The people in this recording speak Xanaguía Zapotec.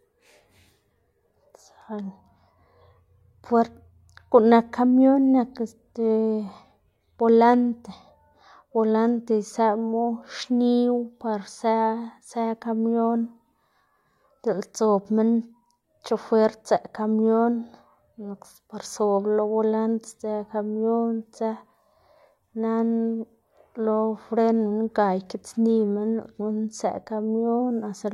puert, guꞌn nak kamion nak este bolante, bolante isëꞌmu xniwu par së së kamion, diꞌl dzob minn chofer tseꞌ kamion nak par sob lo bolante sdzë kamion dzë. Nana lo frenona ga ikiꞌtsniy minn lëꞌ gunu tsëꞌ kamion